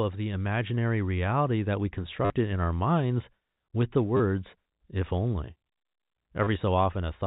of the imaginary reality that we constructed in our minds with the words, if only. Every so often, a thought